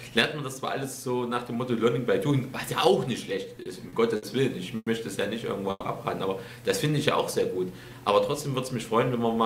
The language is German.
lernt man das zwar alles so nach dem Motto Learning by Doing, was ja auch nicht schlecht ist, um Gottes Willen. Ich möchte es ja nicht irgendwo abraten, aber das finde ich ja auch sehr gut. Aber trotzdem würde es mich freuen, wenn man mal